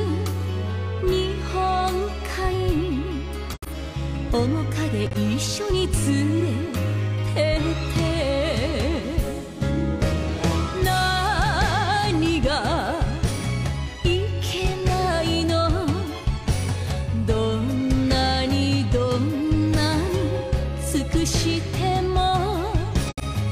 む日本海面影一緒に連れてって